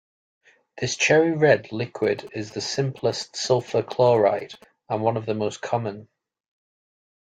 This cherry-red liquid is the simplest sulfur chloride and one of the most common.